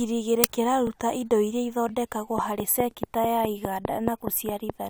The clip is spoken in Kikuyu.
ngiri igĩrĩ kĩraruta indo iria ithondekagwo harĩ cekita ya iganda na gũciarithia